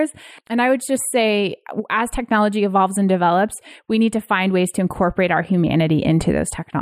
And I would just say, as technology evolves and develops, we need to find ways to incorporate our humanity into those